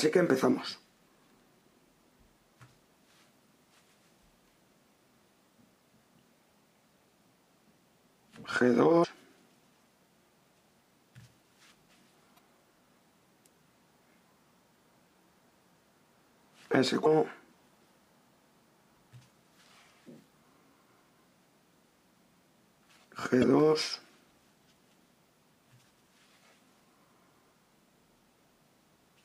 así que empezamos.